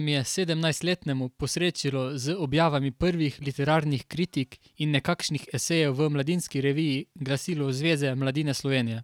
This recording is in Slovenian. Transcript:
mi je sedemnajstletnemu posrečilo z objavami prvih literarnih kritik in nekakšnih esejev v Mladinski reviji, glasilu Zveze mladine Slovenije.